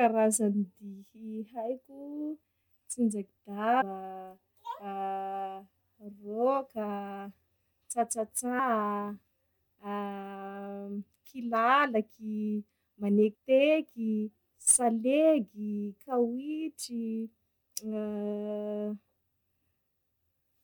Karazany dihy haiko: tsinjaky daba, rock, tsatsatsa, kilalaky, manekiteky, salegy, kawitry.